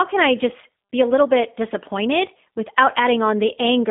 can I just be a little bit disappointed without adding on the anger